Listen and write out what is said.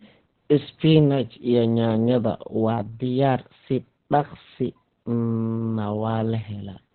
Spinach iyo yaanyada waa diyaar si daqsii na waa lahelaa.